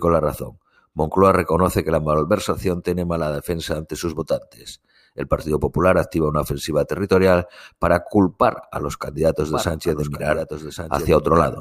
La Razón. Moncloa reconoce que la malversación tiene mala defensa ante sus votantes. El Partido Popular activa una ofensiva territorial para culpar a los candidatos de Sánchez de mirar hacia otro lado.